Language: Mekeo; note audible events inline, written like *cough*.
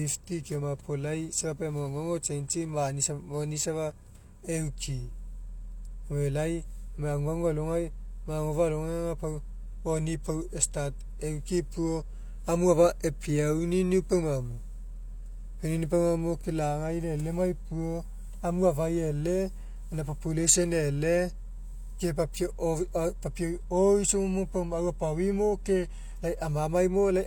fifty keoma puo lai safa pau emai aguagu echangei *noise* monio safa euki. Gome lai emai aguagu alogai agofa'a alogai aga pau moni pau estart eula puo ami afa epiauniniu paumamo, epiauniniu paumamo ke lagai e'elemai puo amu afai e'ele ina population e'ele ke papiau o au papiau oisomo puo mo au ke lai amamai mo lai